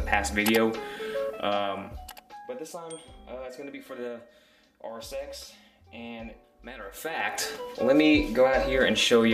past video. Um, but this time, uh, it's gonna be for the RSX. And matter of fact, let me go out here and show